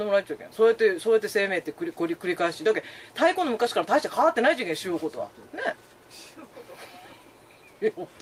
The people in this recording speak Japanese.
でもないっちゃうけんそうやってそうやって生命って繰り繰り返しだけ太鼓の昔から大して変わってないじゃけんしうことはねいや、本